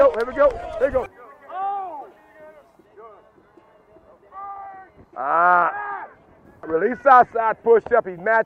Here we go. Here we go. Ah. Release outside. Push up. He's matching